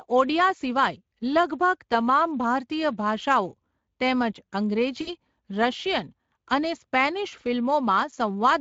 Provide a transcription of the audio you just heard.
ઓડિયા સિવાય લગભગ તમામ ભારતીય ભાષાઓ તેમજ અંગ્રેજી, રશિયન અને સ્પેનિશ ફિલ્મોમાં સંવાદો